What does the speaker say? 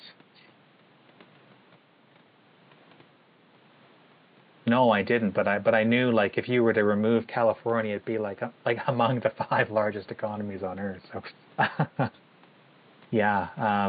no I didn't but I but I knew like if you were to remove California it'd be like uh, like among the five largest economies on earth so yeah